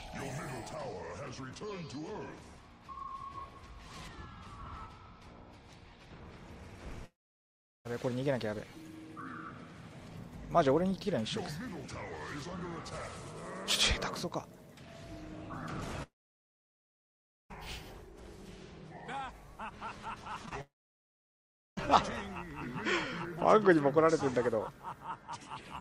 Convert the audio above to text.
Your middle tower has returned to Earth. middle tower is under attack. ちょっと下手くそか。ワンコにも怒られてんだけど